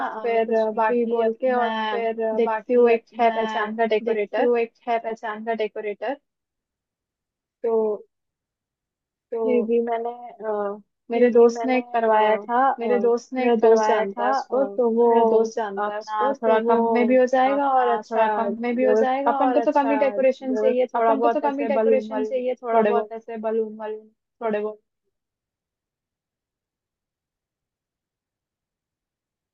अ, कुछ भी बोल के और फिर अ, बाकी अब मैं देखती हूँ एक है पहचान का डेकोरेटर तो जी जी मैंने अ, मेरे दोस्त ने करवाया था अ, मेरा दोस्त जानता है उसको तो वो अपना थोड़ा कम में भी हो जाएगा और अच्छा अ, अपन को तो कम ही डेकोरेशन चाहिए थोड़ा बहुत ऐसे बलून वलून थोड़े बहुत